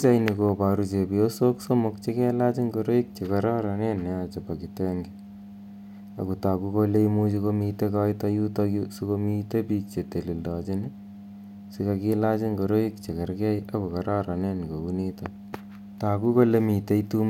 Pichaini koboru chepyosok somok che kelach ngoroik che kororonen nea chebo kitenge, ak ko toku kole imuchi komitei koito yutokyu si komitei piik che teleldochin si kakilach ingoroik che kerkei ak ko kororonen kou nito. Toku kole mitei tumdo